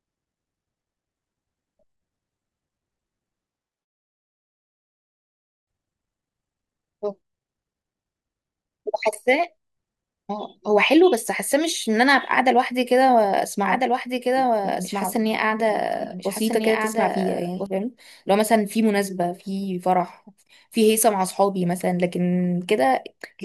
أوه. اه هو حلو بس حاسه مش ان انا ابقى قاعده لوحدي كده واسمعه يعني مش حاسه ان هي قاعده بسيطه كده تسمع فيها يعني فاهم لو مثلا في مناسبه في فرح في هيصه مع اصحابي مثلا لكن كده